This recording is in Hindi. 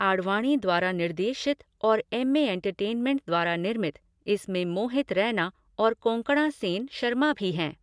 आडवाणी द्वारा निर्देशित और एम्मे एंटरटेनमेंट द्वारा निर्मित, इसमें मोहित रैना और कोंकणा सेन शर्मा भी हैं।